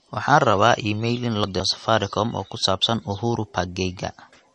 waxaan rabaa iimayl in lo diro safaricom oo ku saabsan uhuru park keyga